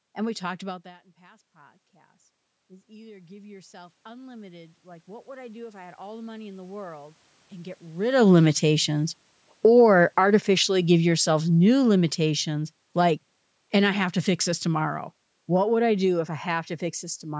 And we talked about that in past podcasts is either give yourself unlimited, like what would I do if I had all the money in the world and get rid of limitations or artificially give yourself new limitations like, and I have to fix this tomorrow. What would I do if I have to fix this